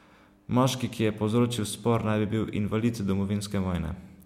Moški, ki je povzročil spor, naj bi bil invalid domovinske vojne.